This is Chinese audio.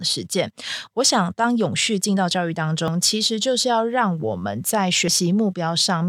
的实践，我想当永续进到教育当中，其实就是要让我们在学习目标上